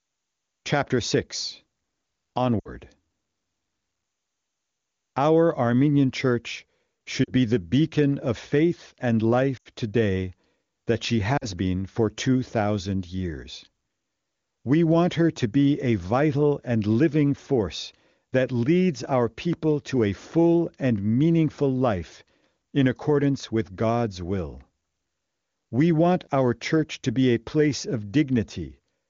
Chapter 6 Onward Our Armenian Church should be the beacon of faith and life today that she has been for 2,000 years. We want her to be a vital and living force that leads our people to a full and meaningful life in accordance with God's will. We want our church to be a place of dignity